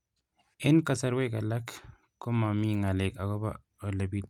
Eng' kasarwek alak ko mami ng'alek akopo ole